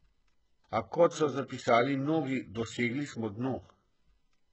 A, kot so zapisali mnogi, dosegli smo dno.